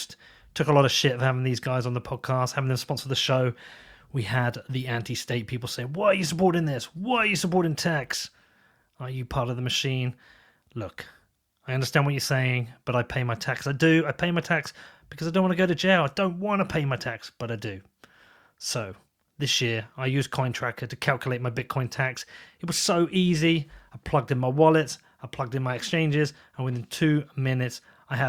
Took a lot of shit for having these guys on the podcast, having them sponsor the show. We had the anti-state people saying, "Why are you supporting this? Why are you supporting tax? Are you part of the machine?" Look, I understand what you're saying, but I pay my tax. I do. I pay my tax because I don't want to go to jail. I don't want to pay my tax, but I do. So this year. I used CoinTracker to calculate my Bitcoin tax. It was so easy. I plugged in my wallet, I plugged in my exchanges, and within two minutes, I had